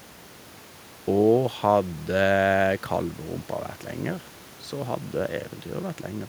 Og hadde kalverumpa vært lenger, så hadde eventyret vært lenger